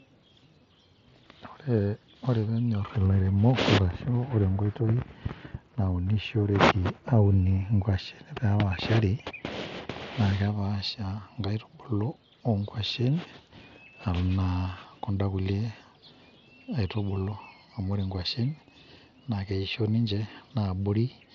Ore peenyor ilairemok arashu ore enkoitoi naunishoreki aunishore nkwashen pepaashare naa kepaasha nkaitibulu oonkwashen anaa kunda kulie nkaitubulu naa keisho ninje naaabori